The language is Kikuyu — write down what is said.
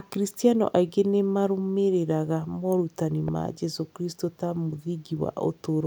Akristiano aingĩ nĩ marũmĩrĩraga morutani ma Jesũ Kristo ta mũthingi wa ũtũũro